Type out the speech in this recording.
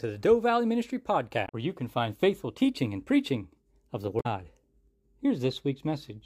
to the Doe Valley Ministry Podcast, where you can find faithful teaching and preaching of the Word God. Here's this week's message.